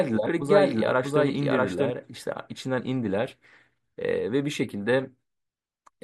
böyle geldiler, uzay araçlarını indirdiler, işte içinden indiler e, ve bir şekilde